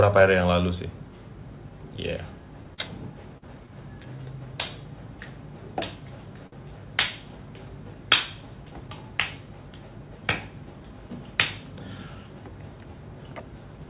beberapa hari yang lalu sih. Ya. Yeah.